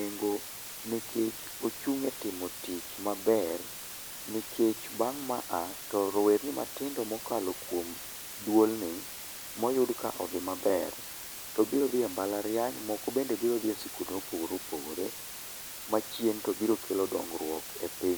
nengo nikech ochung' e timo tich maber. Nikech bang' ma a to rowerni matindo mokalo kuom duolni moyud ka odhi maber to biro dhi e mbalariany, moko bende biro dhi e sikunde mopogore opogore, ma achien to biro kelo dongruok e piny